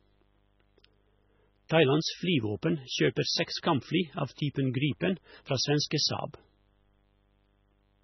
Thailands flyvåpen kjøper seks kampfly av typen Gripen fra svenske Saab.